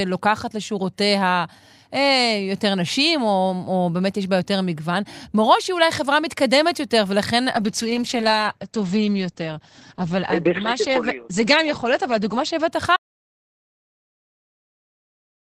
שלוקחת לשורותיה אה, יותר נשים, או, או באמת יש בה יותר מגוון. מראש היא אולי חברה מתקדמת יותר, ולכן הביצועים שלה טובים יותר. אבל אה, הדוגמה שהבאת, זה גם נכון. יכול להיות, אבל הדוגמה שהבאת אחר